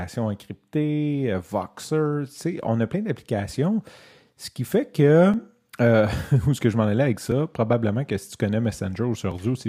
encryptées, Voxer, tu sais, on a plein d'applications, ce qui fait que euh, où est-ce que je m'en allais avec ça? Probablement que si tu connais Messenger ou sur si